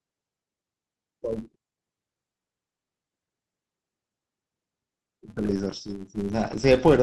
Wow. El televisor, sí, sí, o sea, se ve